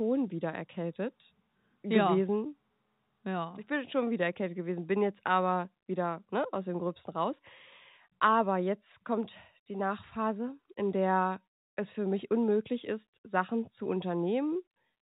schon wieder erkältet ja. gewesen. Ja. Ich bin schon wieder erkältet gewesen, bin jetzt aber wieder ne, aus dem Gröbsten raus. Aber jetzt kommt die Nachphase, in der es für mich unmöglich ist, Sachen zu unternehmen,